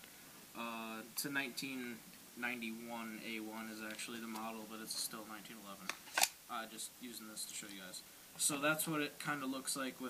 Uh, it's a 1991 A1 is actually the model, but it's still 1911. I uh, just using this to show you guys. So that's what it kind of looks like with